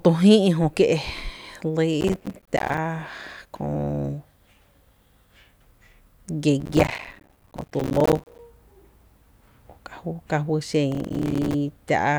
tu jïï’ jö kié’ lýi tⱥ’ köö gi giⱥ, kö tu lóó, o ka fý xen i tⱥ’